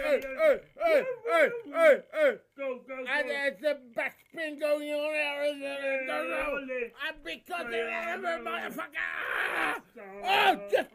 hey, hey, hey, hey. hey, Go, go, go. And there's a backspin going on there. And because they're every motherfucker. Oh, just